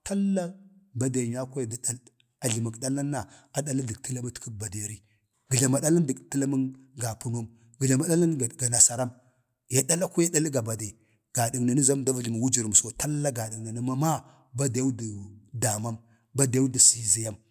talla baden yau kwaya də dak, ajləmak dalan na da dali dək təlamətkak baderi, wujləma dalan dək təlamən ga apənon wu jləma tolamən ga nasaram, ya dala kwaya adali ga bade gadak nanaza əmda va jləmə wujərəmso talla gadan nanu mama badewda damam, badew də siizayam